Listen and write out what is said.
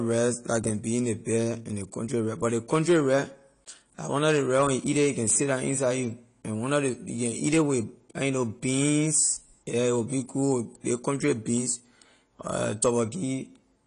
rice la can be in ley bad and ley country rice but ley country rice la one of ley rice when you eat ley a can sit down inside you and one nor ley you can eat ley with you know beans yeah a will be good with ley country beans torgbogee